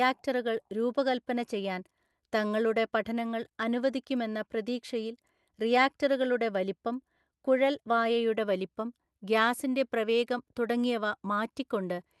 റിയാക്ടറുകൾ രൂപകല്പന ചെയ്യാൻ തങ്ങളുടെ പഠനങ്ങൾ അനുവദിക്കുമെന്ന പ്രതീക്ഷയിൽറിയാക്ടറുകളുടെ വലിപ്പം, കുഴൽ വായയുടെ വലിപ്പം, ഗ്യാസിന്റെ പ്രവേഗം തുടങ്ങിയവ മാറ്റിക്കൊണ്ട്